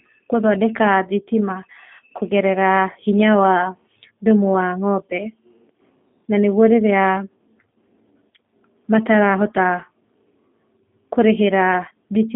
gũthondeka thĩtĩma, kũgerera hĩnya wa thũmũ wa ng'ombe, na nĩguo rĩrĩa, matarahota kũrĩhĩra